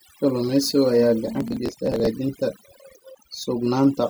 Kalluumeysiga ayaa gacan ka geysta hagaajinta sugnaanta